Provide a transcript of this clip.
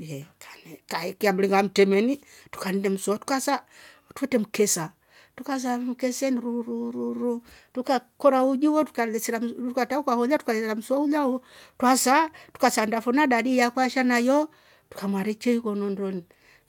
ukaikya mringa wamtremeni trukannde mswa trukasa twretre mkesa trukasaa mkeseni ruu ruu ruuu trukakora ujiwo truka resila tukatra ukaholia trukaikya na mswa ulya ho twasaa trukasanda fo na dadii ilya ashanayo trukamwaare ichya ho ikonondoni,